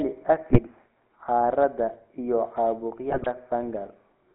aphids, caarada, iyo caabuqyada fungal